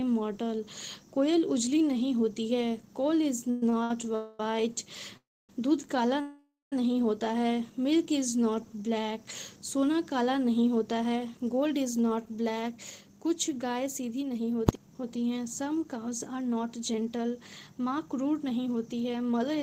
immortal कोयल उजली नहीं होती है कोल इज़ नॉट वाइट दूध काला नहीं होता है मिल्क इज़ नॉट ब्लैक सोना काला नहीं होता है gold is not not black कुछ गाय सीधी नहीं होती होती हैं some cows are not gentle माँ क्रूर नहीं होती है मदर